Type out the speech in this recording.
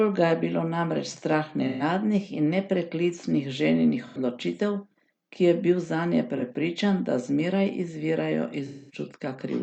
ga je bilo namreč strah nenadnih in nepreklicnih ženinih odločitev, ki je bil zanje prepričan, da zmeraj izvirajo občutka